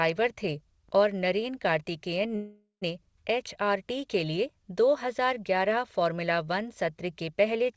driver थे और नरेन कार्तिकेयन ने एच आर टी के लिए दो हजार ग्यारह फॉर्मूला वन सत्र के पहले